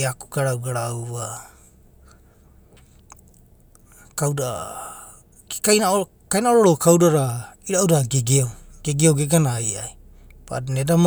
ge’aku garau garau va kauda ge kaina ororo, kaina ororo da kaudada irau dada gegeo, gegeo ge gana ai ai badinana